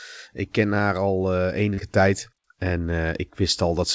Ik ken haar al enige tijd en ik wist al dat